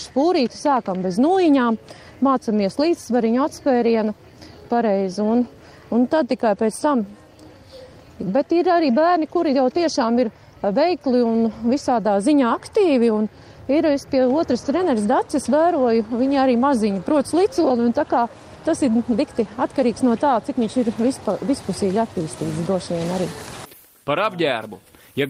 spūrīti, sākam bez noiņām, mācamies līdzsvariņu atspērienu pareizi un, un tad tikai pēc tam. Bet ir arī bērni, kuri jau tiešām ir veikli un visādā ziņā aktīvi un ir es pie otras treneris Dacis vēroju, viņi arī maziņi prot slicoli un tā kā tas ir dikti atkarīgs no tā, cik viņš ir vispa, vispusīgi attīstīts droši vien arī. Par apģērbu Ja